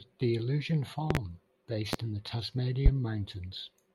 the Illusion Farm, based in the Tasmania mountains.